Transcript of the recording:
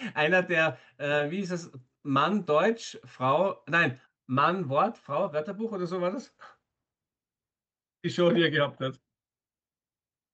einer der, äh, wie ist es, Mann Deutsch, Frau, nein, Mann Wort, Frau Wörterbuch oder so war das? Die Show, die er gehabt hat.